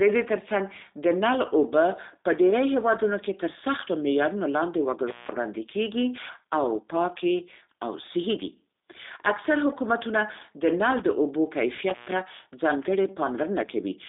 د دې ترڅنګ، د نل اوبه په ډیری هیوادونو کې تر سختو معیارونو لاندې وګړو وړاندې کېږي او پاکې او صحی دي. اکثر حکومتونه د نل د اوبو کیفیت ته ځانګړې پاملرنه کوي،